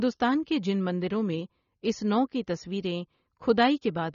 ہندوستان کے جن مندروں میں اس نوع کی تصویریں کھدائی کے بعد